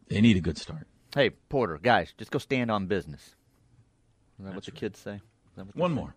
they need a good start. Hey, Porter, guys, just go stand on business. Is that That's what the right. kids say? One say? more.